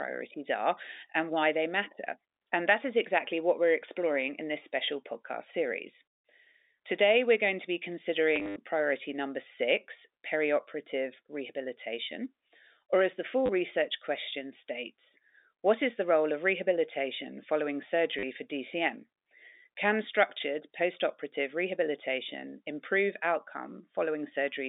priorities are and why they matter. And that is exactly what we're exploring in this special podcast series. Today, we're going to be considering priority number six perioperative rehabilitation, or as the full research question states, what is the role of rehabilitation following surgery for DCM? Can structured postoperative rehabilitation improve outcome following surgery